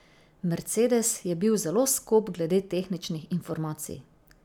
Mercedes je bil zelo skop glede tehničnih informacij.